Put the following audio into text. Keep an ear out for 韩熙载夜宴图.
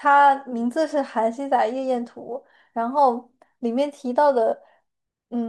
它名字是《韩熙载夜宴图》，然后里面提到的，